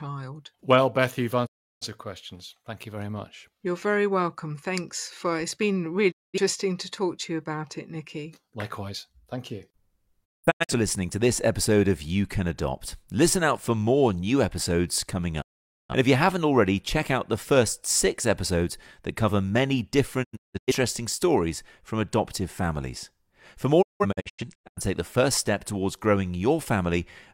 child? Well, Beth, you've answered of questions. Thank you very much. You're very welcome. Thanks for it's been really interesting to talk to you about it, Nicky. Likewise. Thank you. Thanks for listening to this episode of You Can Adopt. Listen out for more new episodes coming And if you haven't already, check out the first six episodes that cover many different and interesting stories from adoptive families. For more information and to take the first step towards growing your family,